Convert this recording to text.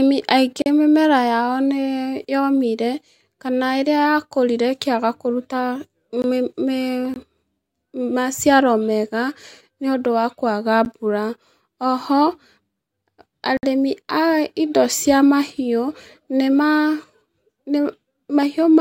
Arĩmi aingĩ mĩmera yao nĩyomire, kana ĩrĩa yakũrire ĩkĩaga kũruta wĩ mĩ maciaro mega nĩũndũ wa kwaga mbura, oho, arĩmi a indo cia mahiũ, nĩma, ma, mahiũ